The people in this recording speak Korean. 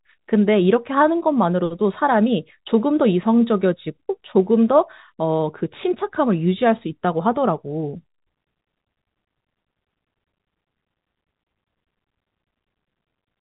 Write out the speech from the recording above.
근데 이렇게 하는 것만으로도 사람이 조금 더 이성적이어지고 조금 더 어, 그 침착함을 유지할 수 있다고 하더라고.